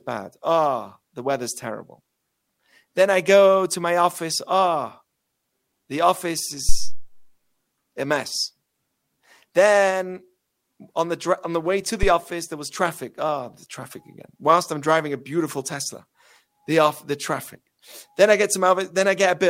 bad, ah, oh, the weather's terrible. Then I go to my office, ah, oh, the office is a mess. Then on the dra- on the way to the office, there was traffic. Ah, oh, the traffic again. Whilst I'm driving a beautiful Tesla, the off the traffic. Then I get to my then I get a